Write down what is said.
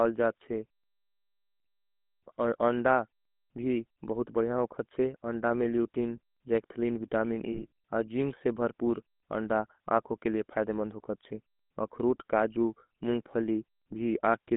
पाल जाएँ अंडा भी बहुत बढ़िया मानल। जाएँ आखों के लिए